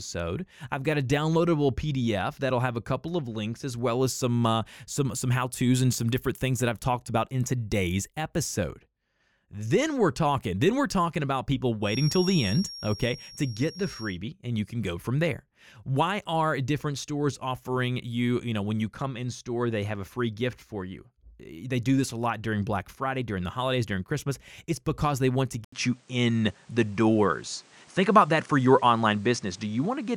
episode, I've got a downloadable PDF that'll have a couple of links as well as some, uh, some, some how to's and some different things that I've talked about in today's episode then we're talking. Then we're talking about people waiting till the end, okay, to get the freebie and you can go from there. Why are different stores offering you, you know, when you come in store, they have a free gift for you? They do this a lot during Black Friday, during the holidays, during Christmas. It's because they want to get you in the doors. Think about that for your online business. Do you want to get